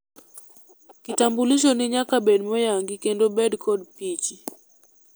kitambulisho ni nyaka bed moyangi kendo bed kod pichi